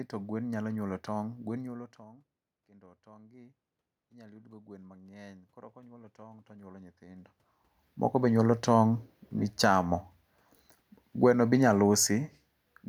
to gwen nyalo nyuolo tong'. Gwen nyuolo tong' kendo tong' gi inyalo yudgo gwen mang'eny koro konyuolo tong', to onyuolo nyithindo. Moko be nyuolo tong' michamo. Gwen be inyalo usi.